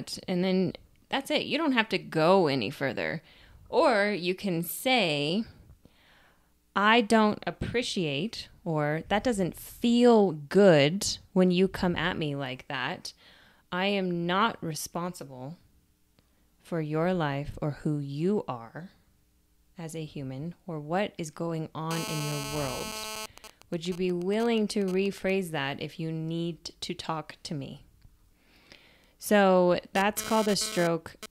and then that's it, you don't have to go any further. Or you can say, I don't appreciate, or that doesn't feel good when you come at me like that. I am not responsible for your life or who you are as a human or what is going on in your world? Would you be willing to rephrase that if you need to talk to me? So that's called a stroke